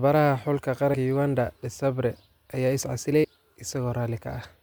Tababaraha xulka qaranka Uganda Desabre ayaa iscasilay isagoo raali ka ah